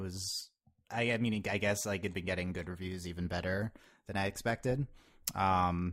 was I, I mean, I guess I could be getting good reviews even better than I expected. Um,